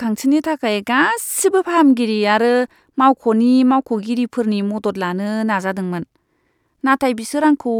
गोसोखांथिनि थाखाय गासिबो फाहामगिरि आरो मावख'नि मावख'गिरिफोरनि मदद लानो नाजादोंमोन। नाथाय बिसोर आंखौ